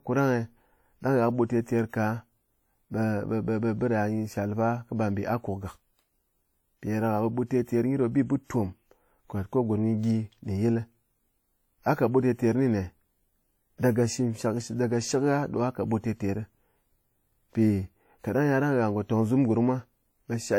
kurangè ɗang gha kɨ ɓut terter ka ɓe ɓe ɓe biɗa nyi shall fa bar nbi akuk gak mpiɗáɗaká ɓe ɓut terter nyi ɗo bi butom khét ko gurm nyi gyi nɗɨn yil a kat ɓut terter nyi nɨné daga shɨkgha do gha kat but terter, mpi káɗand yaɗang gha ngo, tong zum gurm mwa ɓe shat